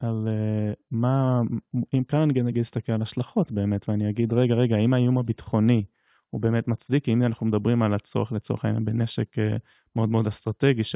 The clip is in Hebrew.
על אה, מה, אם כאן אני נגיד אסתכל על השלכות באמת, ואני אגיד, רגע, רגע, אם האיום הביטחוני הוא באמת מצדיק, כי אם אנחנו מדברים על הצורך לצורך העניין בנשק אה, מאוד מאוד אסטרטגי